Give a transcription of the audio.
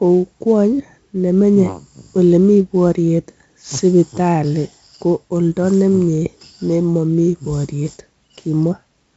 "Kou Kwony nemenye elemi boriet, sibitaali ko oldo nemnyie ne momi boriet"Kimwaa.